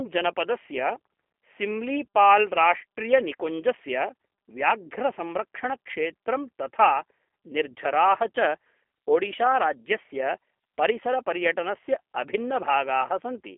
मयूर्भञ्ज्जनपदस्य सिम्लीपाल्राष्ट्रियनिकुञ्जस्य व्याघ्रसंरक्षणक्षेत्रं तथा निर्झराः च ओडिशाराज्यस्य परिसरपर्यटनस्य अभिन्नभागाः सन्ति,